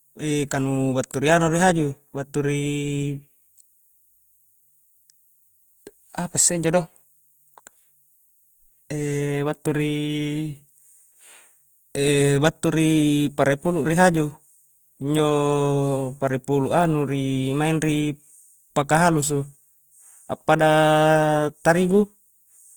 ka nu battu ri anu ri haju-battu ri apa isse injo do battu ri battu ri pare pulu' ri haju injo pare pulu'a nu ri maing ri paka halusu appada tarigu